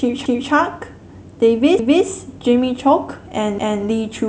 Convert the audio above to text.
Checha Davies Jimmy Chok and Lee Choo